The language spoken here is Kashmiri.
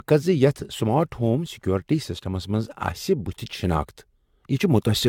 زِ یتھ سمارٹ ہوم سیکورٹی سسٹمس آسِہ بُتھِچ شناخت۔ یِہ چھ متٲثر